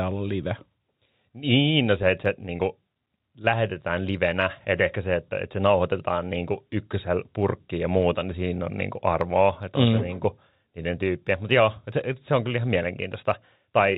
olla live? Niin, no se, että se niin kuin, lähetetään livenä, että ehkä se, että, että se nauhoitetaan niin kuin ykkösel purkkiin ja muuta, niin siinä on niin kuin arvoa, että on mm. Niinku, se niin kuin, niiden tyyppiä. Mutta joo, että se, että se on kyllä ihan mielenkiintoista. Tai